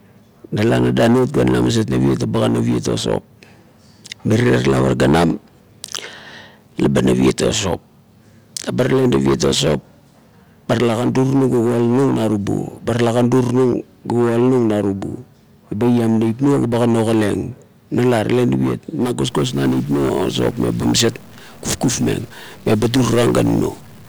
nala na danuot ga maset naviet ebagan naviet o sop, la ba tale naviet o sop ba talakan durinung ga kuala nung narubu ba maieieng neip nuo ga ba nogalaieng nala talekan nuviet, ma gosgosnang neip nuo o sop meba maset kufkufmeng meba durirang ga nunuo.